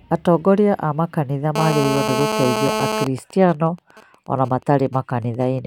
Atongoria a makanitha magĩrĩirũo gũteithia Akristiano o na matarĩ makanithainĩ